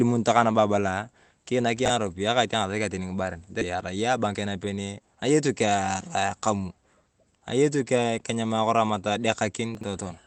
alimoni takaa abala, kiinau yong ng'aropeyae kaa atieng asakia yong tani ng’ibaren kotere arai abank napeni ng’aye tu kear akamu. Ng’aye tu kenyam akoro ama todekakin toton.